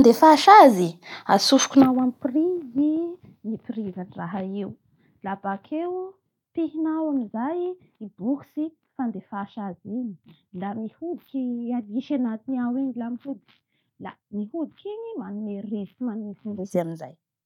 Alainao i la atsofikinao i prise igny atsofikinao amin'ny prise hafa koa la pihinao i bouton mampandeha azy igny la miodikodiky i zay la dioviny ny rivotsy la mafana moa ny andro la mitsotsoky anao soa hanitsinitsy.